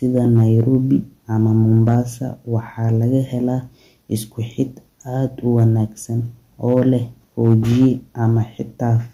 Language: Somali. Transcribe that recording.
laga lehaa isku xid wanagsan,